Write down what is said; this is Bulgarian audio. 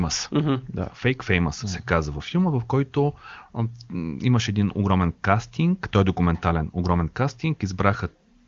Mm-hmm. Да, Fake Famous mm-hmm. се казва в филма, в който а, имаше един огромен кастинг, той е документален огромен кастинг, избраха